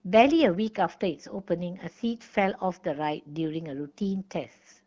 barely a week after its opening a seat fell off the ride during a routine tests